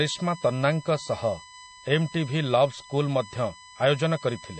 କରିଶ୍ମା ତନ୍ନାଙ୍କ ସହ MTV love school ମଧ୍ୟ ଆୟୋଜନ କରିଥିଲେ ।